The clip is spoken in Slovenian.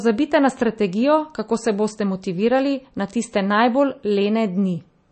pozabite na strategijo, kako se boste motivirali na tiste najbolj lene dni.